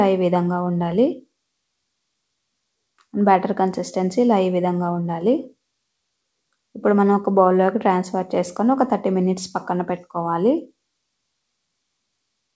ఈ విధంగా ఉండాలి అండ్ బ్యాటర్ కన్సిస్టెన్సీ ఇలా ఈ విధంగా ఉండాలి ఇప్పుడు మనం ఒక బౌల్లోకి ట్రాన్స్ఫర్ చేసుకొని ఒక థర్టీ మినిట్స్ పక్కన పెట్టుకోవాలి